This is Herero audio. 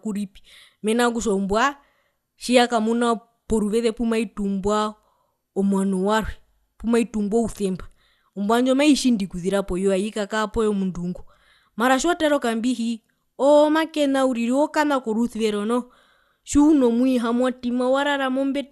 kupi mena rokutja ombwa puyakamuna okutumbwa omwano warwe pumaitumbwa ousemba ombwa ndjo mai tjindi okuza poyoye aikakaa poyomundu ngo mara tjiwatara okambihi oko makena uriri owo okana korusuvero noho tjiuno mwihamwatima warara mombete